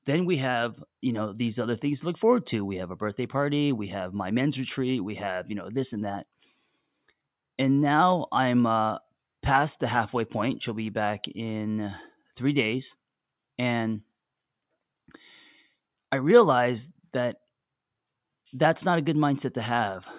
Then we have, you know, these other things to look forward to. We have a birthday party, we have my men's retreat, we have, you know, this and that. And now I'm uh past the halfway point. She'll be back in three days, and I realized that that's not a good mindset to have.